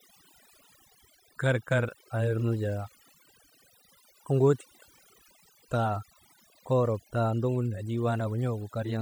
karkar aa irnu jaa oŋoodik taa, koorok taa ndoŋun enjii waanaka n̰uugu kar